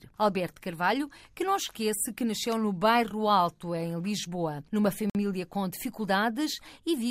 Alberto Carvalho, que não esquece que nasceu no bairro Alto, em Lisboa, numa família com dificuldades e vive